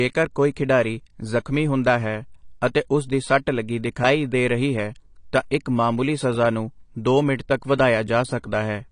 ਜੇਕਰ ਕੋਈ ਖਿਡਾਰੀ ਜ਼ਖਮੀ ਹੁੰਦਾ ਹੈ ਅਤੇ ਉਸ ਦੀ ਸੱਟ ਲੱਗੀ ਦਿਖਾਈ ਦੇ ਰਹੀ ਹੈ ਤਾਂ ਇੱਕ ਮਾਮੂਲੀ ਸਜ਼ਾ ਨੂੰ ਦੋ ਮਿੰਟ ਤੱਕ ਵਧਾਇਆ ਜਾ ਸਕਦਾ ਹੈ।